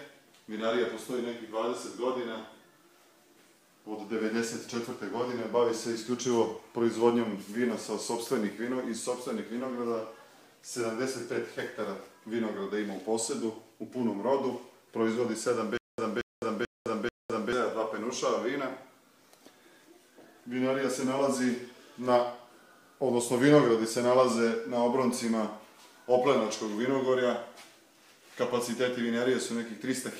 Vinarija postoji nekih 20 godina, od 94. godine, bavi se isključivo proizvodnjom vina sa sobstvenih vino i sobstvenih vinograda. 75 hektara vinograda ima u posedu, u punom rodu proizvodi 7 belih rozea, dva penušava vina. Vinarija se nalazi na, odnosno vinogradi se nalaze na obroncima Oplenačkog vinogorja. Kapaciteti vinarije su nekih 300.000